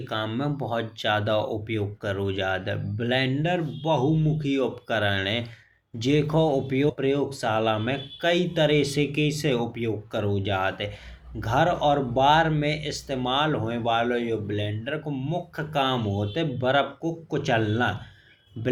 काम में बहुत ज्यादे उपयोग करो जात है। ब्लेंडर बहुमुखी उपकरण है। जेकहो उपयोग प्रयोगशाला में कई तरीके से उपयोग करो जात है। घर और बार में इस्तेमाल होये बालो यो ब्लेंडर को मुख्य काम होत है। वर्फ को कुचलना